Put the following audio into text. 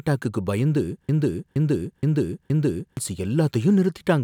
அட்டாக்குக்கு பயந்து, மெயில்ஸ் எல்லாத்தையும் நிறுத்திட்டாங்க.